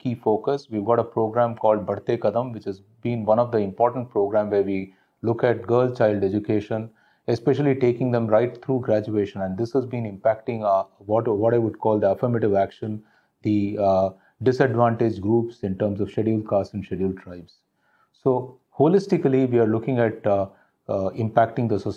key focus. We've got a program called Barte Kadam, which has been one of the important program where we look at girl child education, especially taking them right through graduation. And this has been impacting our, uh, what, what I would call the affirmative action, the uh, disadvantaged groups in terms of scheduled castes and scheduled tribes. So holistically, we are looking at uh, uh, impacting the